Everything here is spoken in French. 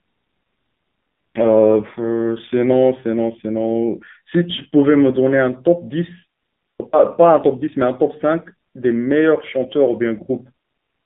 Euh, euh, sinon, sinon, sinon, si tu pouvais me donner un top 10, pas, pas un top 10, mais un top 5 des meilleurs chanteurs ou bien groupes.